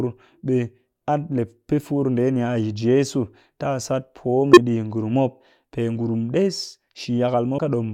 ɓe a pɨ fur ndee ni a yi jeso ti a sat poo mini ɗi yi ngurum mop, pe ngurum mop ɗes shi yakal mop kaɗom